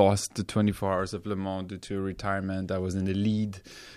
lost the 24 hours of Le Mans due to retirement. I was in the lead